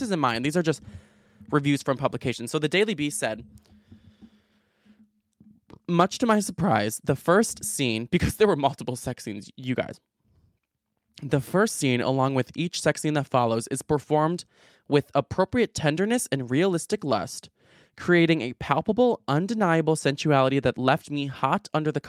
isn't mine these are just reviews from publications so the daily beast said much to my surprise, the first scene, because there were multiple sex scenes, you guys, the first scene, along with each sex scene that follows, is performed with appropriate tenderness and realistic lust, creating a palpable, undeniable sensuality that left me hot under the